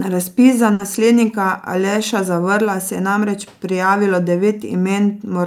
Na razpis za naslednika Aleša Zavrla se je namreč prijavilo devet imen,